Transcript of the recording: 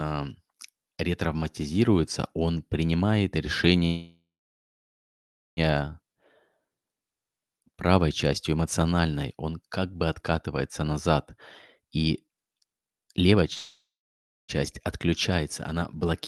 э, ретравматизируется, он принимает решение правой частью эмоциональной, он как бы откатывается назад, и левая часть отключается, она